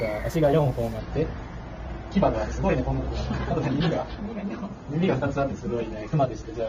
た足が4本あって牙がすごいねこんなとこあと耳が耳が2つあってすごいね熊でしてじゃあ